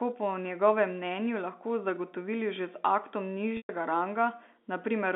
po njegovem mnenju lahko zagotovili že z aktom nižjega ranga, na primer